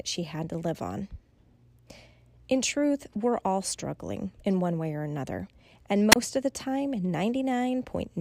she had to live on. In truth, we're all struggling in one way or another. And most of the time, 99.999%